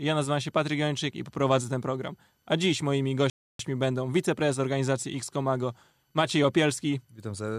Ja nazywam się Patryk Jończyk i poprowadzę ten program. A dziś moimi gośćmi będą wiceprezes organizacji XCOMAGO Maciej Opielski. Witam